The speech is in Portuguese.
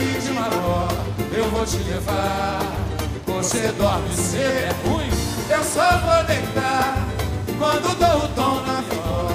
de Maró Eu vou te levar Você dorme cedo, é ruim Eu só vou deitar Quando dou o tom na viola